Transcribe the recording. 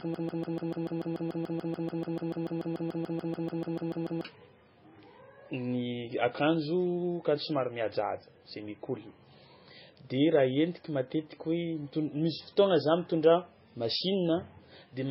ny akanjo akanjo somary mihajahaja semi cool de raha entiky matetiky hoe mito- misy fotoagna za mitondra machine a de